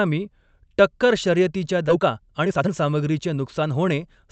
टक्कर शर्यतीच्या नौका आणि साधनसामग्रीचे नुकसान होणे